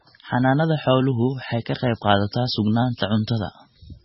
Xanaanada xooluhu waxay ka qayb qaadataa sugnaanta cuntada.